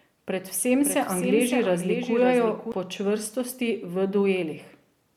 Predvsem se Angleži razlikujejo po čvrstosti v duelih.